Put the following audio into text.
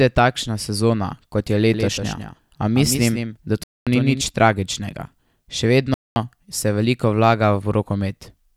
takšna sezona, kot je letošnja, a mislim, da to ni nič tragičnega, še vedno se veliko vlaga v rokomet.